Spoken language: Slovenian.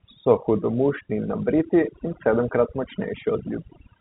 So hudomušni in nabriti in sedemkrat močnejši od ljudi.